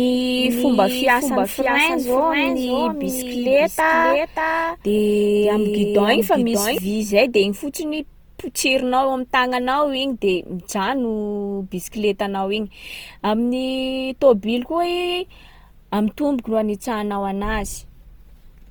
Gny fomba fiasan’ny frein zao amin’ny bisikleta, de am'guidon iny fa misy vy zay, de iny fotsiny potsirinao am'tagnanao igny, de mijano bisikleta anao igny. Amin’ny tômbily koa i am'tomboky no anitsahanao anazy.